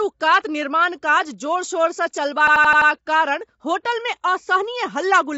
चारूकात निर्माण काज जोर शोर सँ चलबाक कारण होटलमे असहनीय हल्ला